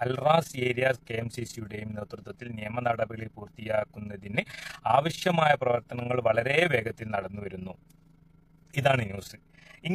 Al Rass area K M C സിയുടെയും നേതൃത്വത്തിൽ നിയമ നടപടി പൂർത്തിയാക്കുന്നതിന് ആവശ്യമായ പ്രവർത്തനങ്ങൾ വളരെ വേഗത്തിൽ നടന്നുവരുന്നു ഇതാണ് ന്യൂസ്